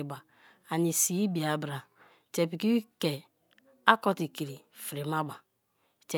ani sii bia bra te piki ke havcolotikri frimaba te